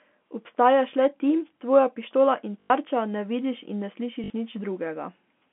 Obstajaš le ti, tvoja pištola in tarča, ne vidiš in ne slišiš nič drugega.